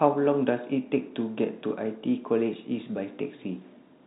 How Long Does IT Take to get to I T E College East By Taxi